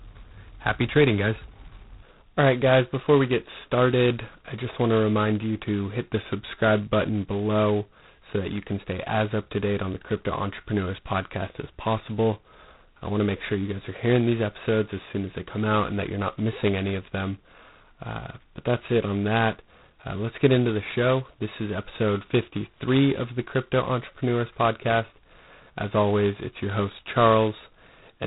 Happy trading, guys. All right, guys, before we get started, I just want to remind you to hit the subscribe button below so that you can stay as up to date on the Crypto Entrepreneurs podcast as possible. I want to make sure you guys are hearing these episodes as soon as they come out and that you're not missing any of them. Uh, but that's it on that. Uh, let's get into the show. This is episode 53 of the Crypto Entrepreneurs Podcast. As always, it's your host, Charles.